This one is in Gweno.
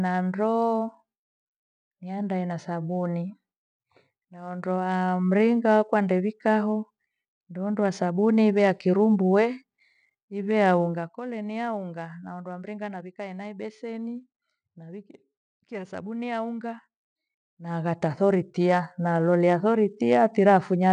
na ndoo niandae na sabuni. Naondoa mringa kwandewika ho. Ndo ondoa sabuni iwe ya kirumbu we, iwe ya unga kole ni ya unga naondoa mringa nawika ina ibeseni nawi- kia sabuni ya unga, naghata sori tia nalolea sori tia tira afunya